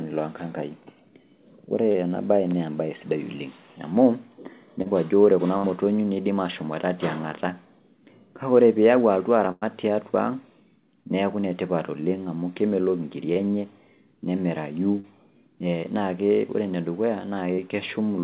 loonkankai. Ore ena baye neembaye sidai oleng' amu inepu ajo ore kuna motonyi meidim ashomoita tiang'ata. Kake ore piau alotu aramat tiatua ang' neaku netipat oleng' amu kemelok inkiri enye, nemirayu ee nakee enedukuya naake keshum